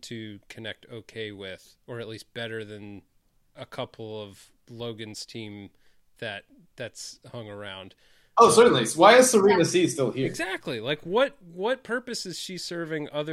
to connect okay with or at least better than a couple of Logan's team that that's hung around. Oh, um, certainly. why is Serena C still here? Exactly. Like what what purpose is she serving other